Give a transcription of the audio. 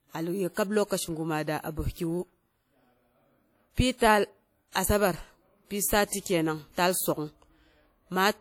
a kab lokaci gu ma daa bəski wu. pyitaal asabar pyi sati kenang taal sok'ung ma